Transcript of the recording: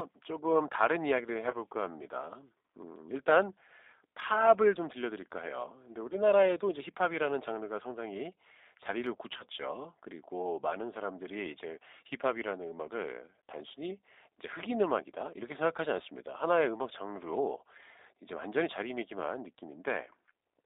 조금 다른 이야기를 해볼까 합니다. 음, 일단, 팝을 좀 들려드릴까 해요. 근데 우리나라에도 이제 힙합이라는 장르가 상당히 자리를 굳혔죠. 그리고 많은 사람들이 이제 힙합이라는 음악을 단순히 이제 흑인 음악이다. 이렇게 생각하지 않습니다. 하나의 음악 장르로 이제 완전히 자리매김한 느낌인데,